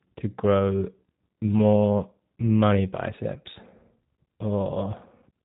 to grow more money biceps or